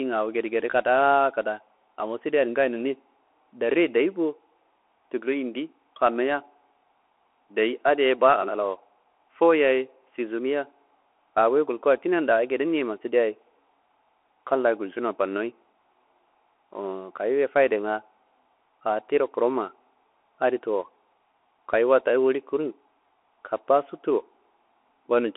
tiyingan awoo gedegede kada kida, awo sida ngayi none tiye dare dare dayi bo, tullo yindi fanuya dayi adiye baro ngilawo, fuyaye sisuniya aa wuyi gulkuwan ginendo aa gede nima sidaye kan layi gulcuno fannoyi. «hesitaion» kayowuye fayidenga aa tiro kurumma adi tiwo. Kayowuwa taa woli kuru kapaa suttuwo gonum